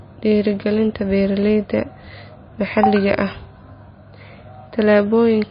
dhiirrigelinta beeraleyda maxalliga ah. Tallaabooyinkan